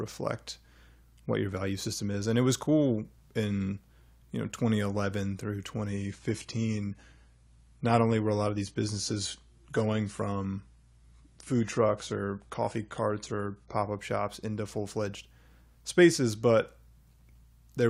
reflect what your value system is. And it was cool in you know 2011 through 2015. Not only were a lot of these businesses going from food trucks or coffee carts or pop up shops into full fledged spaces, but there